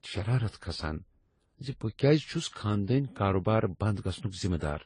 شرارت کھسان ز بہٕ کیازِ چھس خاندٲنۍ کاربار بنٛد گژھنک ذمہٕ دار ۔